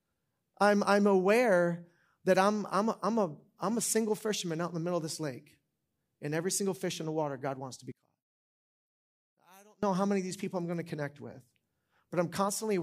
I'm, I'm aware that I'm, I'm, a, I'm, a, I'm a single fisherman out in the middle of this lake. And every single fish in the water, God wants to be caught. I don't know how many of these people I'm going to connect with, but I'm constantly